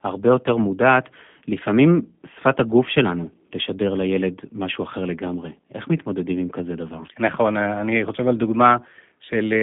הרבה יותר מודעת, לפעמים שפת הגוף שלנו תשדר לילד משהו אחר לגמרי. איך מתמודדים עם כזה דבר? נכון, אני חושב על דוגמה של